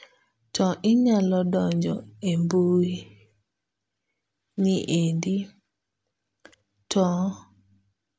to inyalo donjo e mbui ni endi to